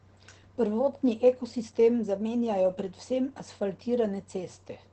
Prvotni ekosistem zamenjajo predvsem asfaltirane ceste.